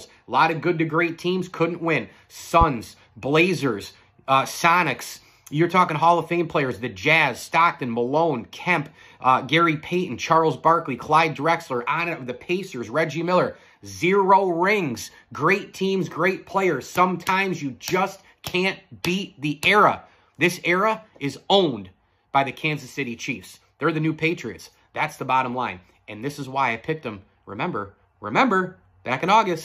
A lot of good to great teams couldn't win. Suns, Blazers, uh, Sonics. You're talking Hall of Fame players, the Jazz, Stockton, Malone, Kemp, uh, Gary Payton, Charles Barkley, Clyde Drexler, on it, the Pacers, Reggie Miller. Zero rings. Great teams, great players. Sometimes you just can't beat the era. This era is owned by the Kansas City Chiefs. They're the new Patriots. That's the bottom line. And this is why I picked them. Remember, remember, back in August,